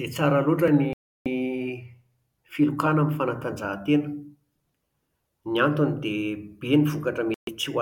dia tsara loatra ny filokana amin'ny fanatanjahantena. Ny antony dia be ny vokatra mety tsy ho